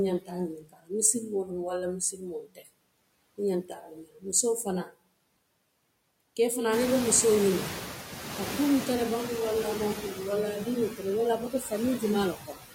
ñanta a ñininkaa la le, misilimoo lemu waraŋ misilimoo nteŋ i ñanta a loŋ na le. Kee fanaŋ niŋ i be musoo ñiniŋ na, a kuluuta le baŋ waraŋ a maŋ kuluu, waraŋ a diinata le baŋ waraŋ a botota famii juuma le kono,